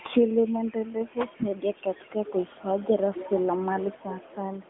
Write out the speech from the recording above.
Kilimo endelevu husaidia katika kuhifadhi rasilimali za asili.